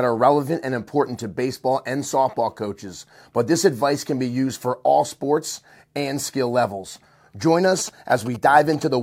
are relevant and important to baseball and softball coaches, but this advice can be used for all sports and skill levels. Join us as we dive into the